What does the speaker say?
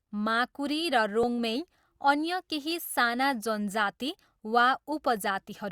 माकुरी र रोङ्मेई अन्य केही साना जनजाति वा उपजातिहरू